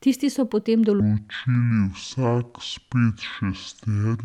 Tisti so potem določili vsak spet šesterico